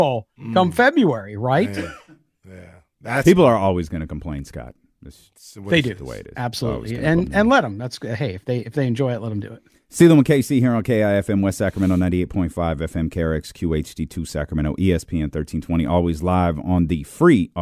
bowl mm. come february right yeah, yeah. That's, people are always going to complain scott it's, it's, they do the way it is absolutely and and let them that's hey if they if they enjoy it let them do it them and KC here on KIFM West Sacramento 98.5 FM KRXQ HD2 Sacramento ESPN 1320. Always live on the free